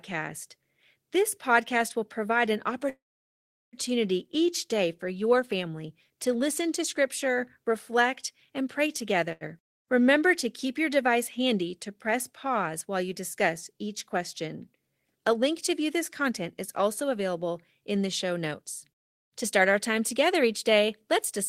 podcast. This podcast will provide an opportunity each day for your family to listen to Scripture, reflect, and pray together. Remember to keep your device handy to press pause while you discuss each question. A link to view this content is also available in the show notes. To start our time together each day, let's discuss